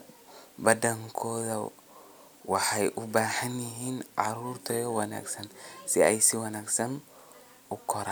badankoodu waxay u baahan yihiin carro tayo wanaagsan si ay si wanaagsan u koraan.